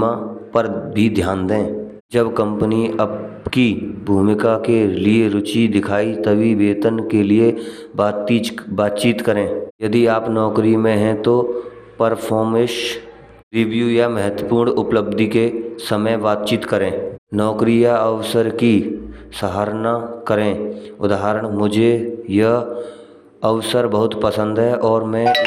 पर भी ध्यान दें। जब कंपनी आपकी भूमिका के लिए रुचि दिखाए तभी वेतन के लिए बात चीत करें। यदि आप नौकरी में हैं तो परफॉर्मेंस, समीक्षा या उपलब्धि के समय बातचीत करें। नौकरी या अवसर की सराहना करें उदाहरण मुझे यह अवसर बहुत पसंद है और मैं